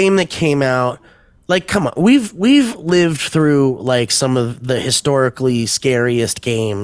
game that came out. Like, come on, we've we've lived through like some of the historically scariest games,